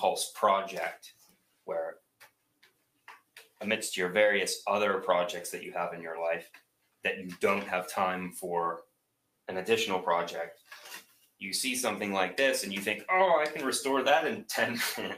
project, where amidst your various other projects that you have in your life that you don't have time for an additional project, you see something like this and you think, oh, I can restore that in 10